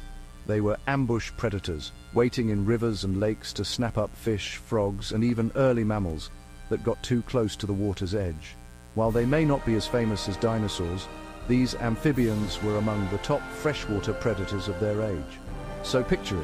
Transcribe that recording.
They were ambush predators, waiting in rivers and lakes to snap up fish, frogs, and even early mammals that got too close to the water's edge. While they may not be as famous as dinosaurs, these amphibians were among the top freshwater predators of their age. So picture